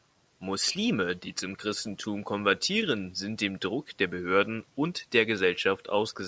Muslime, die zum Christentum konvertieren, sind dem Druck der Behörden und der Gesellschaft